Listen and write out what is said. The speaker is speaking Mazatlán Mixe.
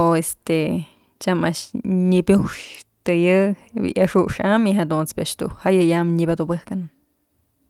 este tyam a'ax nyëbuxtëyë bi'i axux am y jadunt's bi'i a'ax dun jëyëy am nyënadubëjkënë.